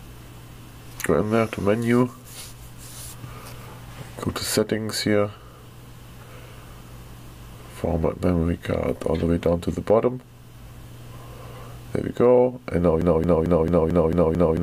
Go in there to menu, go to settings here, format memory card all the way down to the bottom. There we go, and now you